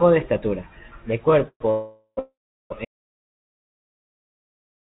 de estatura, de cuerpo